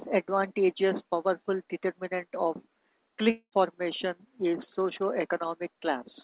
advantageous, powerful determinant of clique formation is socioeconomic class.